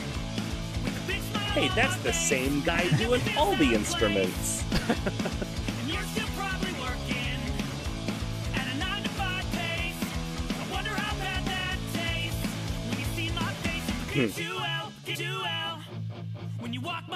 that's the same guy doing all the instruments. gives you out, gives you out. When you walk